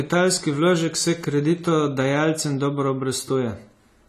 Kapitalski vložek se kreditodajalcem dobro obrestuje.